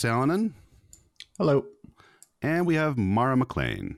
Salonen. Hello. And we have Mara McLean.